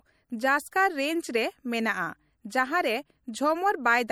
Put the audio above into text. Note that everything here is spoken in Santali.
ᱡᱟᱥᱠᱟᱨ ᱨᱮᱧᱡ ᱨᱮ ᱢᱮᱱᱟᱜᱼᱟ ᱡᱟᱦᱟᱸ ᱨᱮ ᱡᱷᱚᱢᱚᱨ ᱵᱟᱭ